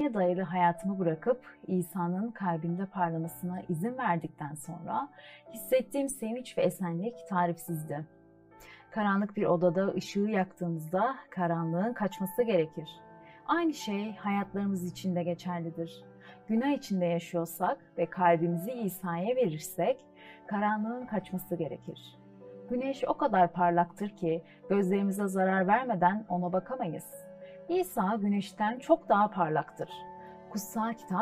dayalı hayatımı bırakıp İsa'nın kalbimde parlamasına izin verdikten sonra hissettiğim sevinç ve esenlik tarifsizdi. Karanlık bir odada ışığı yaktığımızda karanlığın kaçması gerekir. Aynı şey hayatlarımız için de geçerlidir. Günah içinde yaşıyorsak ve kalbimizi İsa'ya verirsek karanlığın kaçması gerekir. Güneş o kadar parlaktır ki gözlerimize zarar vermeden ona bakamayız. İsa güneşten çok daha parlaktır. Kutsal kitap